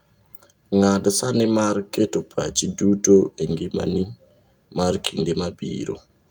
Ng'ad sani mar keto pachi duto e ngimani mar kinde mabiro.